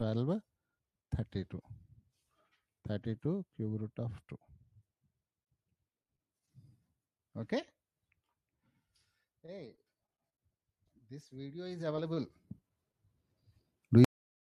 12, 32. 32 cube root of 2. Okay. Hey, this video is available. Do you